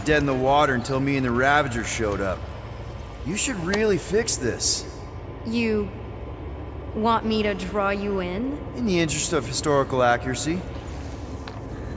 dead in the water until me and the Ravager showed up. You should really fix this. You Want me to draw you in? In the interest of historical accuracy.